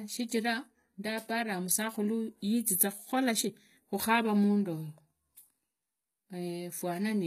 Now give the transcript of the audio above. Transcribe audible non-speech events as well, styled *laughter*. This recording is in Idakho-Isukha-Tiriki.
shichila ndaparaza musakhulu uyo yizia khukava mundoyo *hesitation* fwana